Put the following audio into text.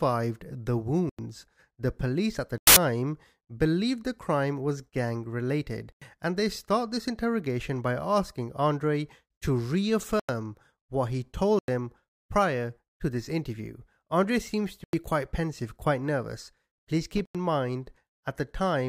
survived the wounds. The police at the time believed the crime was gang related, and they start this interrogation by asking Andre to reaffirm what he told prior to this interview. Andre seems to be quite pensive, quite nervous. Please keep in mind, at the time,